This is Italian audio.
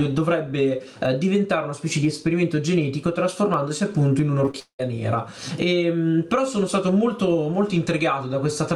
dovrebbe eh, diventare una specie di esperimento genetico trasformandosi appunto in un'orchidea nera. E, ehm, però sono stato molto, molto intrigato da questa